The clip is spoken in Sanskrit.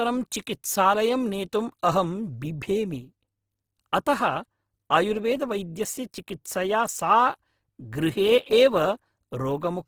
चिकित्सालयं नेतुम् अहं बिभेमि, अतः आयुर्वेदवैद्यस्य चिकित्सया सा गृहे एव रोगमुक्ता